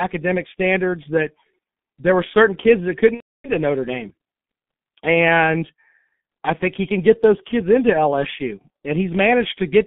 academic standards that there were certain kids that couldn't into Notre Dame. And I think he can get those kids into LSU. And he's managed to get